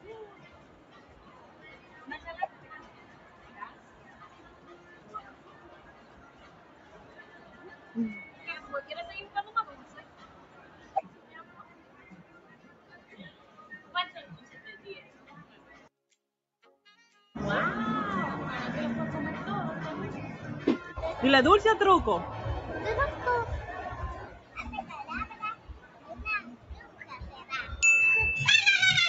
Una chaleta. ¿Qué fue? ¿Quieres seguir buscando más dulce? ¿Cuántos dulces te dieron? ¡Wow! Bueno, ¿quieres comer Y la dulce a truco.